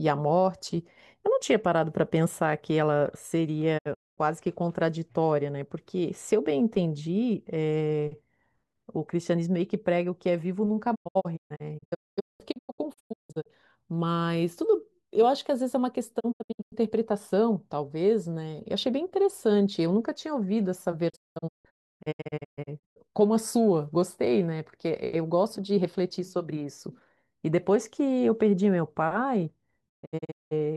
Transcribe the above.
e a morte. Eu não tinha parado para pensar que ela seria quase que contraditória, né? Porque, se eu bem entendi, eh, o cristianismo meio que prega o que é vivo nunca morre, né? Então eu até fiquei meio confusa, mas tudo. Eu acho que às vezes é uma questão também de interpretação, talvez, né? Eu achei bem interessante. Eu nunca tinha ouvido essa versão eh, como a sua. Gostei, né? Porque eu gosto de refletir sobre isso. E depois que eu perdi meu pai, eh,